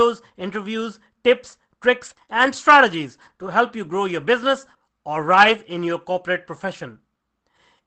interviews, tips, tricks, and strategies to help you grow your business or rise in your corporate profession.